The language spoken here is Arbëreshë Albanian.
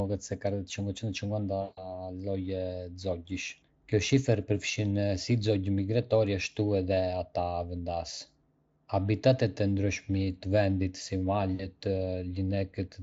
se ka rreth cinquecentocinquanta lloje zogjsh. Kjo shifër përfshin si zogj migratorë ashtu edhe ata vendas. Habitatet e ndryshme të vendit, si malet, liqenet